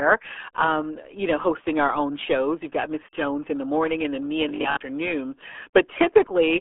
um, you know, hosting our own shows. You've got Miss Jones in the morning and then me in the afternoon. But typically,